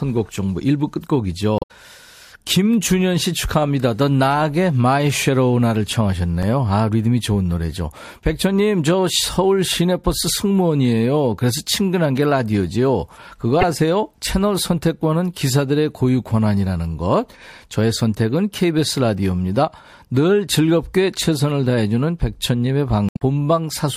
선곡 정보 일부 끝곡이죠. 김준현 씨 축하합니다. 더 나게 마이 쉐로우 나를 청하셨네요. 아, 리듬이 좋은 노래죠. 백천님, 저 서울 시내버스 승무원이에요. 그래서 친근한 게 라디오지요. 그거 아세요? 채널 선택권은 기사들의 고유 권한이라는 것. 저의 선택은 KBS 라디오입니다. 늘 즐겁게 최선을 다해주는 백천님의 방송, 본방 사수할